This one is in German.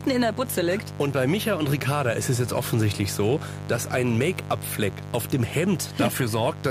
in der Butze liegt. Und bei Micha und Ricarda ist es jetzt offensichtlich so, dass ein Make-up-Fleck auf dem Hemd dafür sorgt,